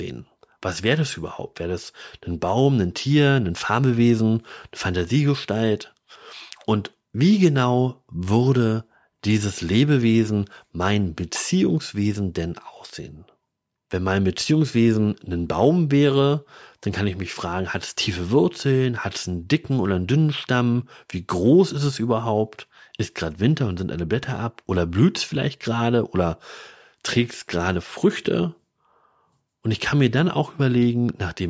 Was wäre das überhaupt? Wäre das ein Baum, ein Tier, ein Farbewesen, eine Fantasiegestalt? Und wie genau würde dieses Lebewesen, mein Beziehungswesen denn aussehen? Wenn mein Beziehungswesen ein Baum wäre, dann kann ich mich fragen, hat es tiefe Wurzeln, hat es einen dicken oder einen dünnen Stamm, wie groß ist es überhaupt, ist gerade Winter und sind alle Blätter ab oder blüht es vielleicht gerade oder trägt es gerade Früchte. Und ich kann mir dann auch überlegen, nachdem